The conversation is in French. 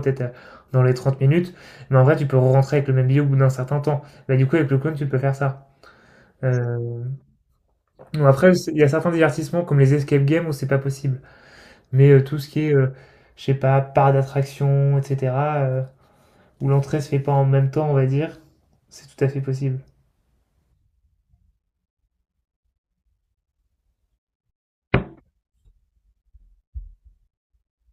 peut-être euh, dans les 30 minutes. Mais en vrai, tu peux rentrer avec le même billet au bout d'un certain temps. Bah, du coup, avec le clone, tu peux faire ça. Euh, bon, après, c'est- il y a certains divertissements, comme les escape games, où c'est pas possible. Mais heu, tout ce qui est, heu, je sais pas, parc d'attraction et cetera, heu, où l'entrée se fait pas en même temps, on va dire, c'est tout à fait possible.